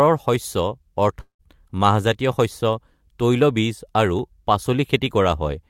শস্য, অৰ্থাৎ মাহজাতীয় শস্য, তৈলবীজ আৰু পাচলি খেতি কৰা হয়,